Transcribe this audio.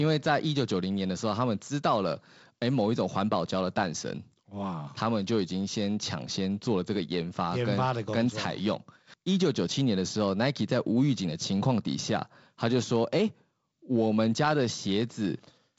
因为在一九九零年的时候，他们知道了哎某一种环保胶的诞生，哇，他们就已经先抢先做了这个研发跟跟采用。一九九七年的时候，Nike 在无预警的情况底下，他就说：“哎，我们家的鞋子